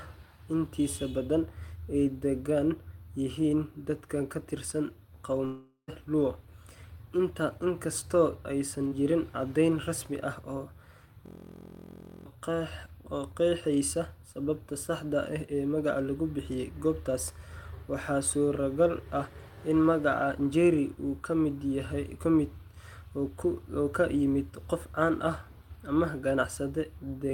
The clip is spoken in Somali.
intisa badan Aya dagan dadaka katirsan qomieyada luo inkastoo oo sanjeren cadeyn rasmi aah oo qexeysah sababtaa saxdah aah ee magaca lagubixiye, ee kobtas waxa suragal ah ini magaca jeeri oo kamyemeet qoof can aah amah qanacsade